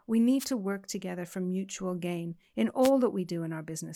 We need to work together for mutual gain in all that we do in our businesses.